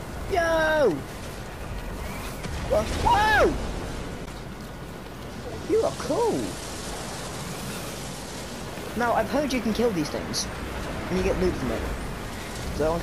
Yo! Whoa! Whoa! You are cool! Now, I've heard you can kill these things, and you get loot from it. Do I want